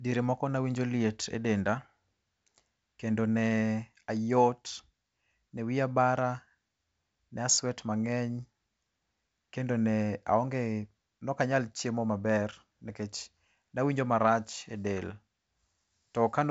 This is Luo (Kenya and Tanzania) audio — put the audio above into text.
Diere moko nawinjo liet e denda, kendo ne ayot, ne wiya bara, ne a sweat mang'eny, kendo ne aonge , nokanyal chiemo maber, nikech nawinjo marach e del. To ka